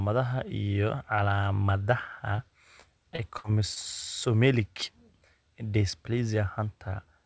calaamadaha iyo calaamadaha Acromesomelic dysplasia Hunter